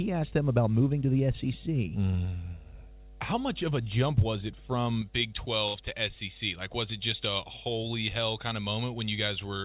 he asked them about moving to the SEC. Mm. How much of a jump was it from Big 12 to SEC? Like, was it just a holy hell kind of moment when you guys were playing